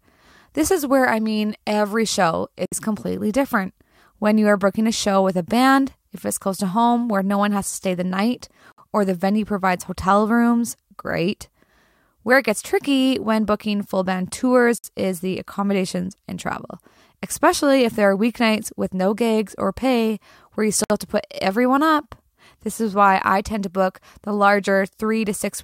This is where I mean every show is completely different. When you are booking a show with a band, if it's close to home where no one has to stay the night or the venue provides hotel rooms, great. Where it gets tricky when booking full band tours is the accommodations and travel especially if there are weeknights with no gigs or pay where you still have to put everyone up. This is why I tend to book the larger three to six